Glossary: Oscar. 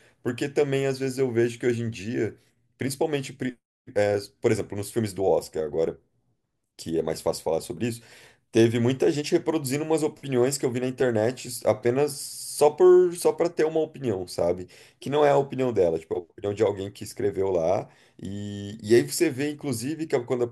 porque também às vezes eu vejo que hoje em dia, principalmente, pri- é, por exemplo, nos filmes do Oscar agora, que é mais fácil falar sobre isso, teve muita gente reproduzindo umas opiniões que eu vi na internet s- apenas só por, só para ter uma opinião, sabe? Que não é a opinião dela, tipo, é a opinião de alguém que escreveu lá. E, e aí você vê, inclusive, que é quando a